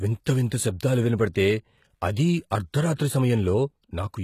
వింత వింత శబ్దాలు వినపడితే, అదీ అర్ధరాత్రి సమయంలో, నాకు